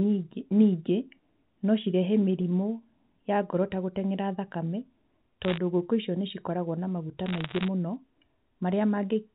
nyingĩ, ningĩ, nocirehe mĩrimũ ya ngoro ta gũteng'era thakame, tondũ ngũkũ icio nĩcikoragwo na maguta maingĩ mũno, marĩa